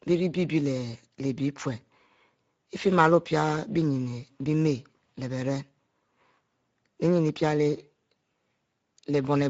bie rie bie-bie leh pune ofie melelo pie bic nyin bie ma leh beren leh innu pie-leh bom-bom